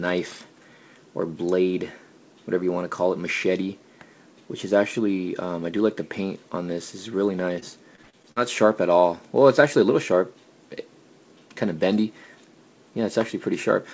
knife or blade whatever you want to call it, machete, which is actually, um, I do like the paint on this. It's really nice. It's not sharp at all. Well, it's actually a little sharp, kind of bendy. Yeah, it's actually pretty sharp.